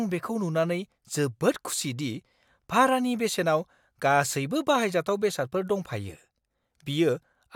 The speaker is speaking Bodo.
बेखौ नुनानै जोबोद खुसिदि भारानि बेसेनाव गासैबो बाहायजाथाव बेसादफोर दंफायो। बियो